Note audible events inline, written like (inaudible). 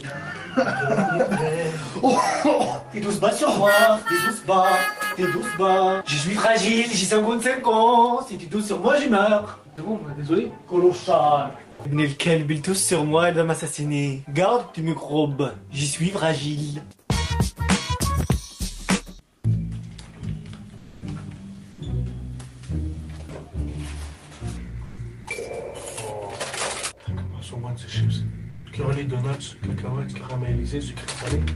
vie. Hein. (laughs) oh, oh, oh. T'es douce bas sur moi, t'es douce bas. 12 doucement. Je suis fragile, j'ai 55 ans. Si tu douces sur moi, je meurs. C'est bon, désolé. Colossal. Nelkel, il tous sur moi, elle va m'assassiner. Garde tes microbes, j'y suis fragile. ces chips. Curly donuts, cacahuètes caramélisées, sucrées salées.